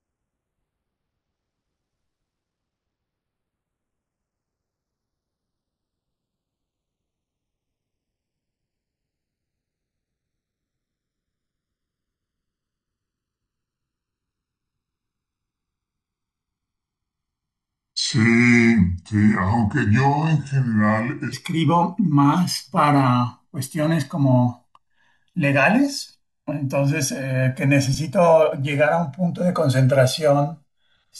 Sí, sí, aunque yo en general escribo más para cuestiones como legales, entonces eh, que necesito llegar a un punto de concentración